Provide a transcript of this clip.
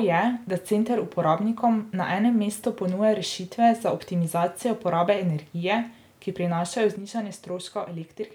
je, da center uporabnikom na enemu mestu ponuja rešitve za optimizacijo porabe energije, ki prinašajo znižanje stroškov elektrike